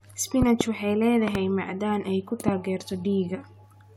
Spinachi waxay leedahay macdan ay ku taageerto dhiigga.